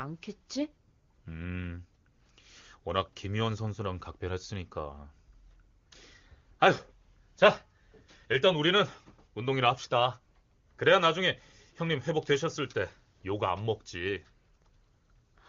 않겠지? 음, 워낙 김희원 선수랑 각별했으니까. 아휴, 자, 일단 우리는 운동이나 합시다. 그래야 나중에 형님 회복되셨을 때욕안 먹지.